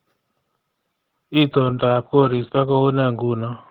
Itondap koristo koune nguno